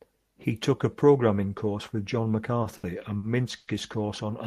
He took a programming course with John McCarthy, and Minsky's course on